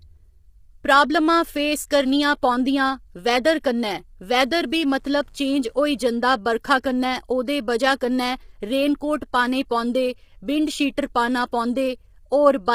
प्राब्लमां फेस करनियां पौंदियां वैदर कन्नै वैदर बी मतलब चेंज होई जंदा बरखा कन्नै ओह्दे बजह कन्नै रेनकोट पाने पौंदे वेवशटर पाना पौंदे होर